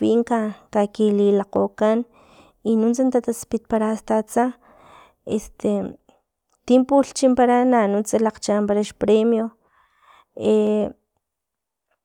finca ki- kililakgokan i nuntsa tataspitpara asta atsa este tin pulh chimpara na este nuntsa lakgchimpara xpremio,